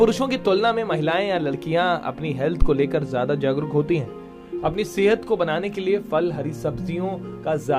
पुरुषों की तुलना में महिलाएं या लड़कियां अपनी हेल्थ को लेकर ज़्यादा जागरूक होती हैं अपनी सेहत को बनाने के लिए फल हरी सब्जियों का